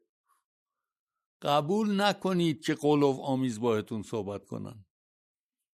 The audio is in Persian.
قبول نکنید که قلوف آمیز باهتون صحبت کنن